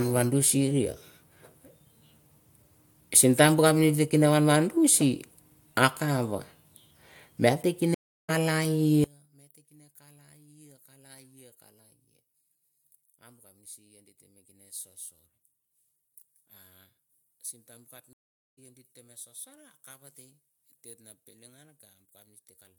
vanvandu sarei sim time ke no van vandusuri a kapa gite kini kalai kini kalai kalai kini kalai kalai me bu kepnitch kini sosor time bu kepnitch sorsor a kapate et tem no num ngan ba giteno kalai